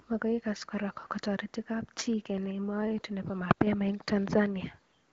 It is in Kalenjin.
Makoi ikas koraa kotoreti kapchii kenai moet nepo mapema eng Tanzania?